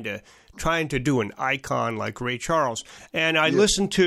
to trying to do an icon like Ray Charles, and I yeah. listened